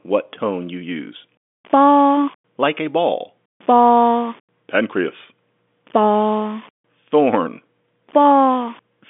what tone you use. Ba. Like a ball. Ba. Pancreas. Ba. Thorn. Ba.